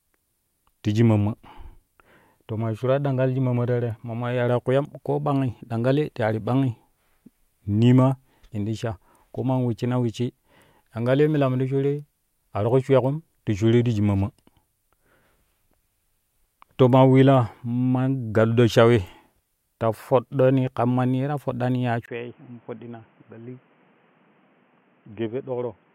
teji maammaa to maa shuraa ɗankali ti shik maammaa tere mama yaraa kpiyam ko ɓangi ɗankali ti ari ɓangi nee ma in to sha ko man wisshina wisshii ɗankali ye milam ti shurii a ti ku shuyaƙum ti shurii ti shik maammaa to ma wilaa gal shuyaƙum ti shurii ti shik maammaa to ma wilaa gal do shawi ta foɗɗoni ka mani ye ta foɗɗani yan shweei foɗɗina la li geɓe dokro